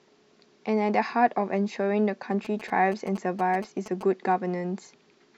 and at the heart of ensuring the country thrives and survives is A good governance